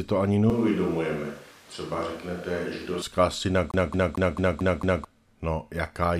to ani neuvědomujeme. Třeba řeknete židovská synagoga. No, jaká